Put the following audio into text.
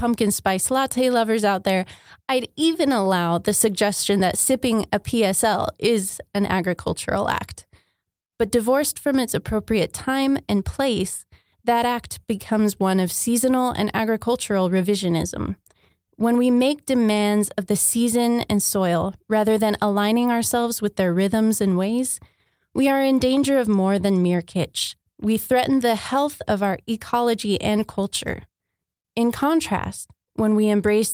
pumpkin spice latte lovers out there, I'd even allow the suggestion that sipping a PSL is an agricultural act. But divorced from its appropriate time and place, that act becomes one of seasonal and agricultural revisionism. When we make demands of the season and soil rather than aligning ourselves with their rhythms and ways, we are in danger of more than mere kitsch. We threaten the health of our ecology and culture. In contrast, when we embrace